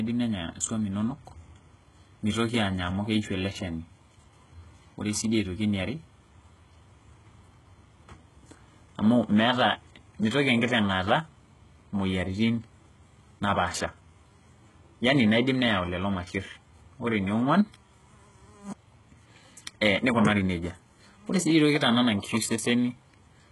ake nenya iswamii nonok mitoki anya amu keishu ele shani. Ore sii duo aitoki eniare amu meeta, mitoki enkiteng' aata moyiaritin naapasha. yaani naidim neyau lelo masher. Ore ene ong'uan nikunari nejia. Ore sii nitananan nkishu seseni,